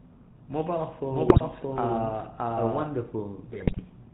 mobile phones are A wonderful things